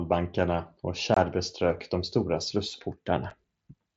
kanalbankarna och tjärbeströk de stora slussportarna.